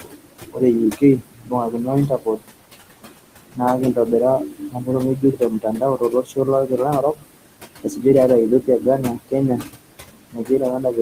ore UK ibungakino o INTERPOL, naakitobirita olngobor ngejuk le mutandao tolosho lolkila orok esisho tiatua Ethiopia, Ghana, Kenya, Nigeria o Rwanda peyie